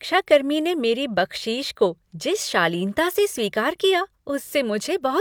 कर्मी ने मेरी बख्शीश को जिस शालीनता से स्वीकार किया उससे मुझे बहुत